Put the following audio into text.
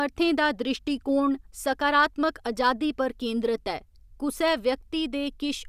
समर्थें दा द्रिश्टीकोण सकारात्मक अजादी पर केंदरत ऐ, कुसै व्यक्ति दे किश